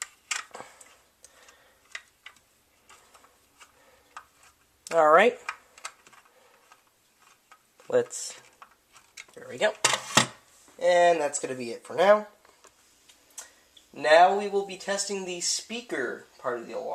All right. Let's, there we go. And that's going to be it for now. Now we will be testing the speaker part of the